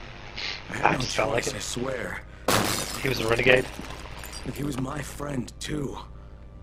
I, just felt like it. I swear. He was a renegade. But he was my friend too.